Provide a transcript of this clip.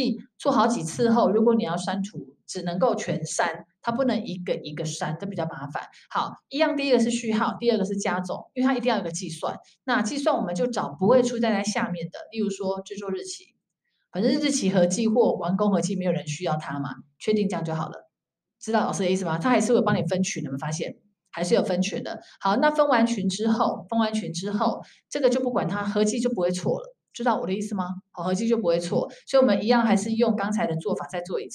做好几次后，如果你要删除，只能够全删，它不能一个一个删，这比较麻烦。好，一样，第一个是序号，第二个是加总，因为它一定要有个计算。那计算我们就找不会出现在下面的，例如说制作日期，反正日期和计或完工合计没有人需要它嘛，确定这样就好了。知道老师的意思吗？他还是会帮你分群，有没有发现还是有分群的？好，那分完群之后，分完群之后，这个就不管它，合计就不会错了。知道我的意思吗？好，合计就不会错，所以我们一样还是用刚才的做法再做一